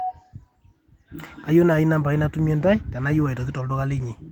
kaomonu naaji nambai natumie intae tenayieu aitoki tolduka linyi